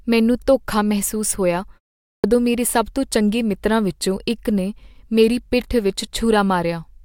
ਮੈਨੂੰ ਧੋਖਾ ਮਹਿਸੂਸ ਹੋਇਆ ਜਦੋਂ ਮੇਰੇ ਸਭ ਤੋਂ ਚੰਗੇ ਮਿੱਤਰਾਂ ਵਿੱਚੋਂ ਇੱਕ ਨੇ ਮੇਰੀ ਪਿੱਠ ਵਿੱਚ ਛੁਰਾ ਮਾਰਿਆ।